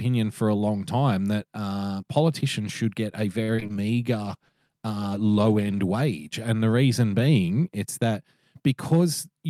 opinion for a long time that uh, politicians should get a very meager uh, low end wage, and the reason being it's that because